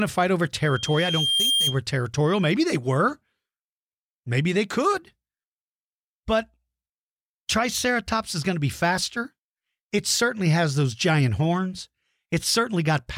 to fight over territory. I don't think they were territorial. Maybe they were. Maybe they could. But Triceratops is going to be faster. It certainly has those giant horns. It's certainly got